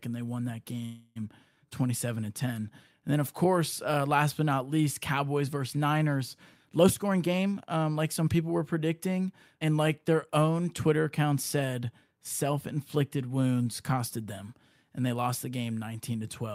and they won that game 27 to 10. And then, of course, uh, last but not least, Cowboys versus Niners. Low scoring game, um, like some people were predicting. And like their own Twitter account said, self inflicted wounds costed them. And they lost the game 19 to 12.